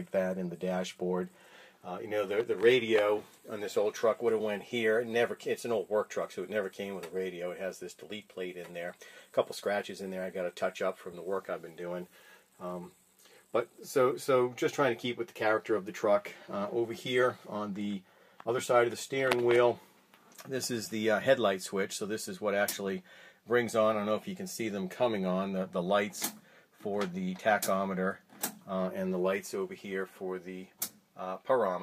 that in the dashboard. Uh, you know, the, the radio on this old truck would have went here. It never, it's an old work truck, so it never came with a radio. It has this delete plate in there. A couple scratches in there I got to touch up from the work I've been doing. Um, but so, so just trying to keep with the character of the truck. Uh, over here on the other side of the steering wheel, this is the uh, headlight switch. So this is what actually brings on, I don't know if you can see them coming on, the, the lights for the tachometer uh, and the lights over here for the uh, pyrometer